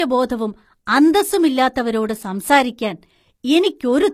സാമൂഹ്യബോധവും അന്തസ്സുമില്ലാത്തവരോട് സംസാരിക്കാന്‍ എനിക്കൊരു